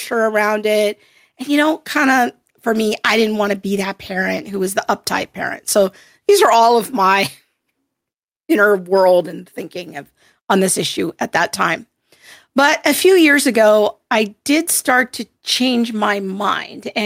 around it. And you know, kind of for me, I didn't want to be that parent who was the uptight parent. So these are all of my inner world and thinking of on this issue at that time. But a few years ago, I did start to change my mind.